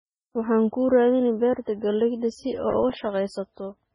Waxan kuuradini berta kaleyta sii aa oga shagesato.